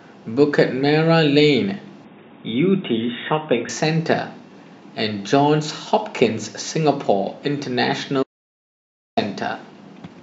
Bukit Merah Lane Yew Tee Shopping Centre and Johns Hopkins Singapore International Centre